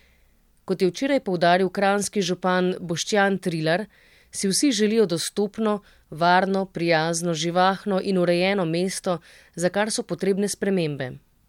Kot je včeraj poudaril kranjski župan Boštjan Trilar, si vsi želijo dostopno, varno, prijazno, živahno in urejeno mesto, za kar so potrebne spremembe.